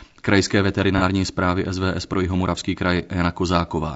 krajské veterinární zprávy SVS pro jihomoravský kraj Jana Kozáková.